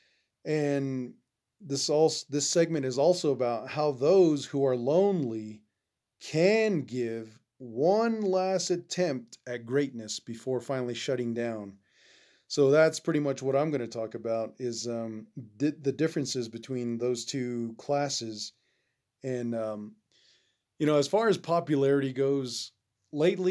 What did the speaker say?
And this also this segment is also about how those who are lonely can give one last attempt at greatness before finally shutting down. So that's pretty much what I'm going to talk about is um, di- the differences between those two classes. And, um, you know, as far as popularity goes, lately